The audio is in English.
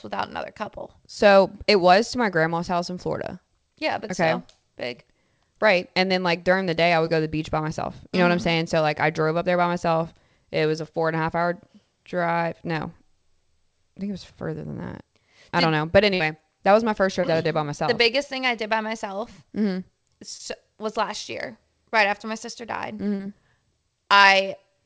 without another couple. So it was to my grandma's house in Florida. Yeah, but okay. still big. Right. And then like during the day I would go to the beach by myself. You mm-hmm. know what I'm mm-hmm. saying? So like I drove up there by myself. It was a four and a half hour drive. No. I think it was further than that. I don't know. But anyway, that was my first trip that I did by myself. The biggest thing I did by myself mm-hmm. was last year, right after my sister died. Mm-hmm. I